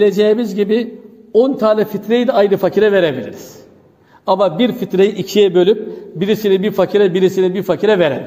verebileceğimiz gibi 10 tane fitreyi de aynı fakire verebiliriz. Ama bir fitreyi ikiye bölüp birisini bir fakire, birisini bir fakire